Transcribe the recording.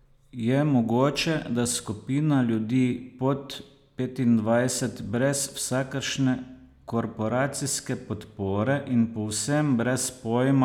Je mogoče, da skupina ljudi pod petindvajset brez vsakršne korporacijske podpore in povsem brez pojma